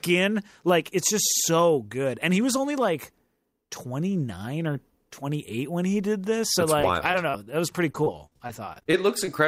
Kubrickian. Like it's just so good, and he was only like twenty nine or 28 when he did this. So like wild. I don't know, that was pretty cool. I thought it looks incredible.